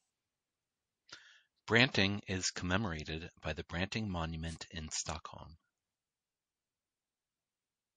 Branting is commemorated by the Branting Monument in Stockholm.